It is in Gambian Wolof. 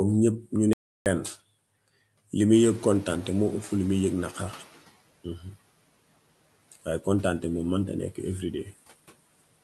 kook ñépp benn li muy yëg kontante moo ëpp li muy yëg naqar. Waaye kontante moom mënta nekk every day.